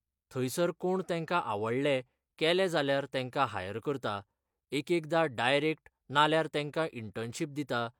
थंयसर कोण तेंकां आवडले केले जाल्यार तेंकां हायर करता एकएकदा डायरेक्ट नाल्यार तेंकां इंटनशीप दिता